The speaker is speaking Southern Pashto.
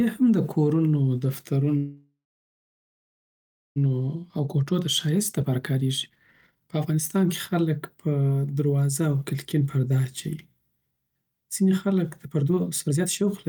هم دکورونه، دفترونو او کوټو دښایست دپاره کاریږی په افغانستان کی خلګ په دروازه او کلکین پرده اچوی ځینی خلک د پردو سره زیات شوق